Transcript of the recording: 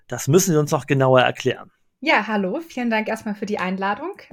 das müssen Sie uns noch genauer erklären. Ja, hallo, vielen Dank erstmal für die Einladung.